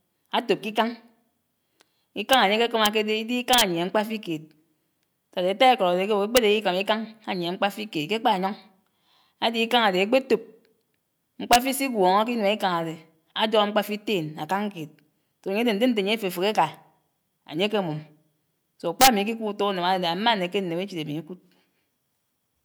átòb k'íkáñ, íkáñ ányékékámáké dé íd'íkáñ ányiéhé mmkpáfí kéd sádé átáíkód âdé ákèwò ákpèdè íkí kámá íkáñ áñyiégé mkpáfí kéd k'ákpáyóñ. Ádé íkáñ ádéhé ékpétòb, mkpáfí s'ígwóñó k'înuá íkáñ ádé ájógó mkpáfí ten ákáñ kéd, so ányédé ñndé ñté áyé áféféghé áká, áñyéké mum. So ákpá ámíkíkud utó unám ádé and mmánéké ñném échid ámíkud